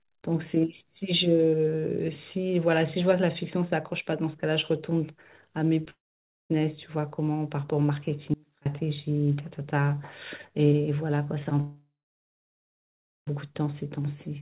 Donc, c'est, si je, si, voilà, si je vois que la fiction, ça accroche pas, dans ce cas-là, je retourne à mes bouquins business, tu vois, comment par rapport au marketing, stratégie, ta, ta, ta. Et voilà quoi, c'est un beaucoup de temps ces temps-ci.